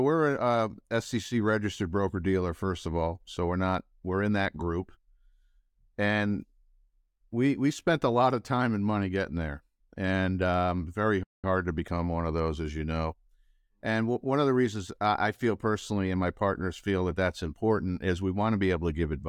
we're a, a SEC registered broker dealer, first of all. So we're not we're in that group, and we we spent a lot of time and money getting there, and um, very hard to become one of those, as you know. And w- one of the reasons I feel personally, and my partners feel that that's important, is we want to be able to give